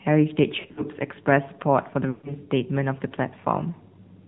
heritage groups expressed support for the reinstatement of the platform